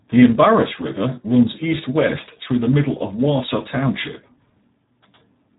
The Embarrass River runs east-west through the middle of Waasa Township.